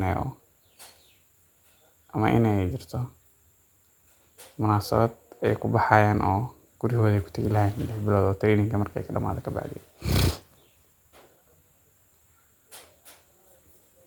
ama iney jirto Munasabad kubaxayan o guriga hoyadood kutagi lahayeen. 6 bilood o training kabaadi